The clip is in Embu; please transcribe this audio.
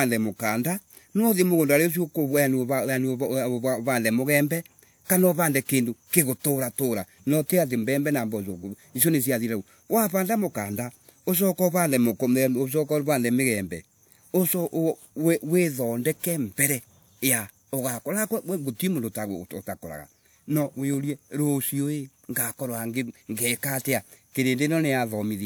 uvande mukanda, nwauthi mugundari ucio u- a- u- urande mugembe, kana uvande, kindu kigutarura, no ti ati mbembe na mboso ko icio niathra. waranda mukanda, ucoke urande muko ucoke urande mugembe, uco u withondeke mbere ya ugakura, nau- gut mundu utag utakuraga. No wiurie ruciu I, ngakorwa ngika atya Kirindi ino niathomithia,